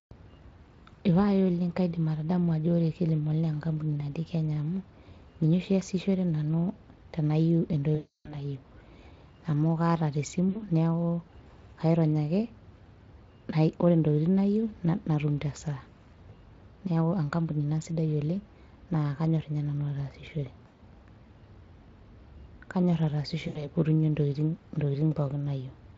Ipae oleng' kaidim atadamu ajo wore kilimall naa enkampuni natii Kenya amu, ninye oshi aasishore nanu tenayieu entoki nayieu. Amu kaata tesimu neeku, kairony ake, wore ntokitin nayieu, natum tesaa. Neeku enkampuni inia sidai oleng' naa kanyor ninye nanu aataasishore. Kanyor aataasishore aipotunyie intokitin pookin nayieu.